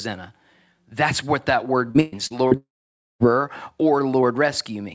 Hosanna. That's what that word means. Lord, deliver or Lord, rescue me